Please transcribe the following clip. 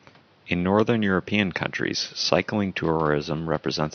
In Northern European countries, cycling tourism represents